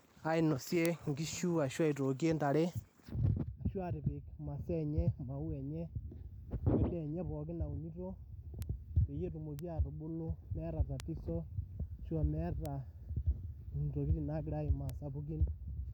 ainosie inkishu asho aitookie intare ashu epik masaa enye maua enye o endaa enye pooki naunito peye etumoki atubulu emeeta batisho ashu emeeta ntokitin nagira aimaa sapukin